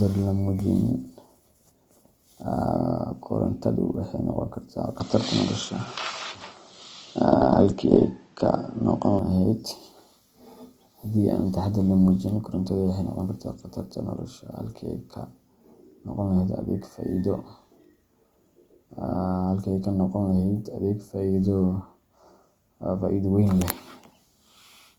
la muujin, korontadu waxay noqon kartaa qatarta nolosha halkii ay ka noqon lahayd adeeg faa’iido weyn leh.